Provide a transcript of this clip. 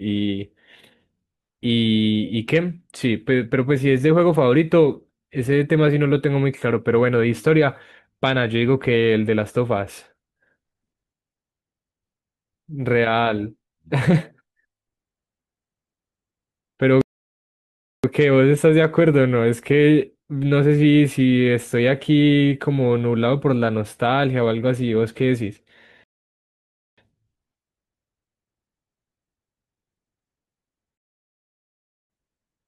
Y ¿Y, y qué? Sí, pe- pero, pues si es de juego favorito, ese tema sí no lo tengo muy claro, pero bueno, de historia, pana, yo digo que el de las tofas, real. Pero que vos estás de acuerdo, ¿no? Es que no sé si, si estoy aquí como nublado por la nostalgia o algo así, ¿vos qué decís?